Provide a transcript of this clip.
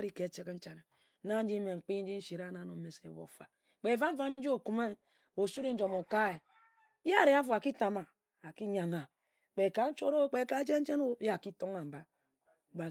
ari ka etek-enchanne na nji mme mmkpi nsi-ra-wun anor se bofa, kpe fan-fan nji okumme, osuri-njom okahi, yee ari afor aki tam ma, kpe ka nchot-ro, kpe ka jen-jen-o, yee aki tongha mba,